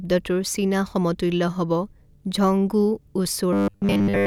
শব্দটোৰ চীনা সমতুল্য হ'ব ঝংগুও ৱুচুৰ মেণ্ডাৰিন